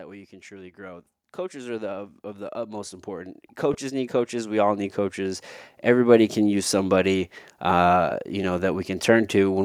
way you can truly grow coaches are the of the utmost important. Coaches need coaches. We all need coaches. Everybody can use somebody, uh, you know, that we can turn to when